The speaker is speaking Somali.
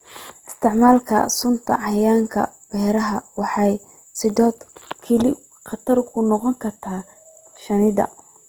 Isticmaalka sunta cayayaanka ee beeraha waxay sidoo kale khatar u noqon kartaa shinnida.